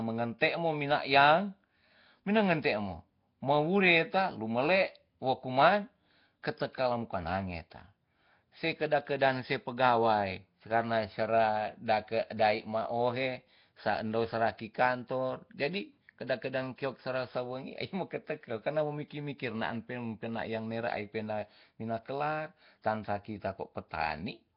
mengentemo mina yang minengen temo ma wurieta lumele wo kuma kete kalem kuana ngeta se kedan kedan se pegawai karna sera dake dai ma ohe sando sara ki kantor jadi keda kedan kio kerak sewangi ai meke tekel karna wo miki mikir naan pem peang ya nera ai pina kelak tansa ki tako petani